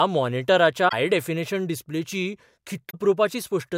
मॉनिटराच्या high definition डिस्प्लेची कितली अप्रुपाची स्पश्टताय